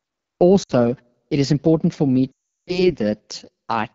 Also, it is important for me to that I